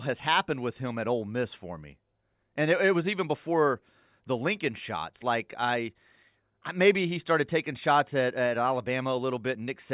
has happened with him at Ole Miss for me, and it, it was even before the Lincoln shots. Like I maybe he started taking shots at, at Alabama a little bit, Nick